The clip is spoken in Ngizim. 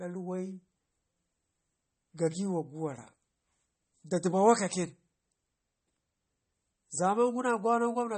ruwai gagawakg wara dadəba wakakən zaman gu na gwannan